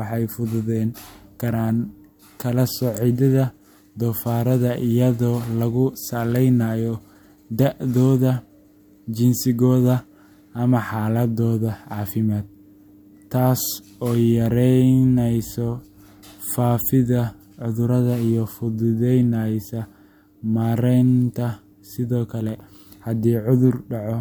waxay fududeyn karaan kala-soocidda doofaarrada iyadoo lagu saleynayo da’dooda, jinsigooda ama xaaladdooda caafimaad, taas oo yareynaysa faafidda cudurrada iyo fududeyneysa maaraynta. Sidoo kale, haddii cudur dhaco,